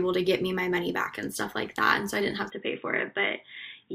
to get me my money back and stuff like that. And so I didn't have to pay for it. But